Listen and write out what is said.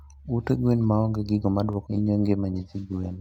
Ute gwen maonge gigo maduoko hinyo ngima nyithi gwen